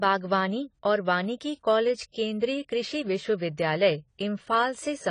बागवानी और वानिकी कॉलेज केंद्रीय कृषि विश्वविद्यालय, इंफाल से